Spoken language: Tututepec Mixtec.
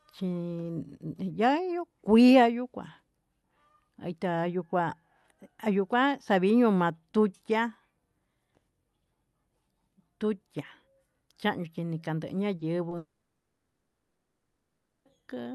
umm yayuu kuí ayuu kuá aita yuu kua xaviño nduchiá nduchiá chande kinde ñayenguó, xandokó